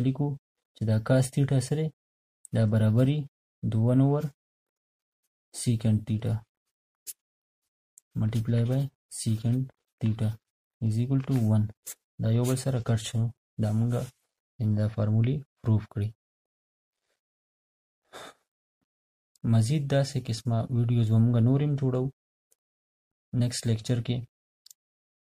لیکو چې دا cos تیټا سره دا برابرې د 1 اوور سیکنډ تیټا ملټیپلای بای سیکنډ تیټا از ایکوال ټو 1 دا یو بل سره کټ شو دا مونږ ان دا فارمولې پروف کړی مزید داسې قسمه ویډیوز به مونږ نور هم جوړو نیکسټ لیکچر کې